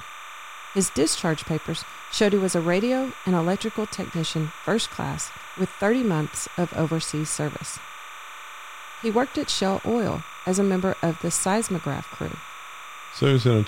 His discharge papers showed he was a radio and electrical technician first class with 30 months of overseas service. He worked at Shell Oil as a member of the seismograph crew. So he's an